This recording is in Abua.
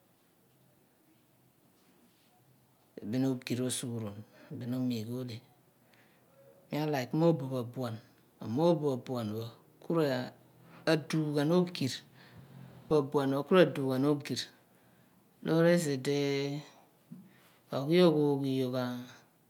bin ogirh osjghurom bin omugh ohle. Mi alike mobopb abuan amooboph abuam pbon ku radugh ghan ogirh, amooboph abuan pho k ra dugh ghan ogirh loor esi di oghi oghooghi yogh araar,